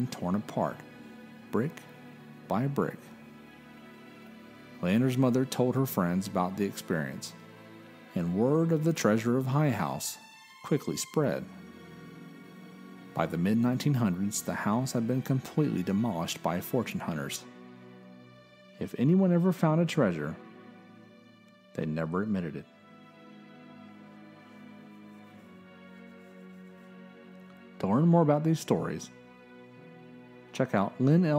torn apart, brick by brick. Leander's mother told her friends about the experience, and word of the treasure of High House quickly spread. By the mid 1900s, the house had been completely demolished by fortune hunters. If anyone ever found a treasure, they never admitted it. To learn more about these stories, check out Lynn L.